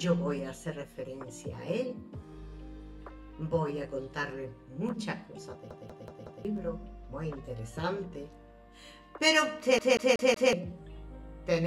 Yo voy a hacer referencia a él. Voy a contarles muchas cosas del libro, muy interesantes. Pero ustedes